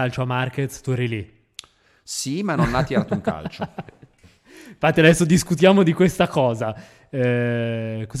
calcio a Marquez, tu eri lì. Sì, ma non ha tirato un calcio. Infatti adesso discutiamo di questa cosa. Eh, cos'è